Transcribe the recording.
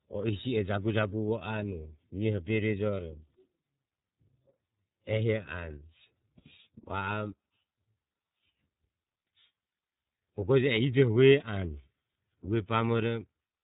oho o i hisoho jagu jaguvo anue mioho berovojoro ehi o anue va iranoho bogo je oho ijoho vue anue. Vue bamoromo